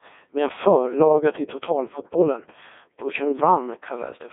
med en förlaga till totalfotbollen. Push and run kallades det